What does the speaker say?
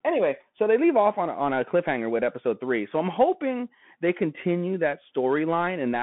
Anyway, so they leave off on on a cliffhanger with episode three. So I'm hoping they continue that storyline, and